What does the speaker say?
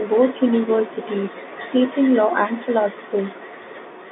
both universities teaching law and philosophy.